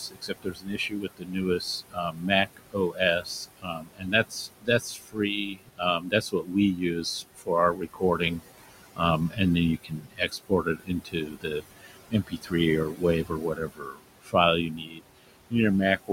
except there's an issue with the newest um, Mac OS, um, and that's that's free. Um, that's what we use for our recording, um, and then you can export it into the MP3 or Wave or whatever file you need. In your Mac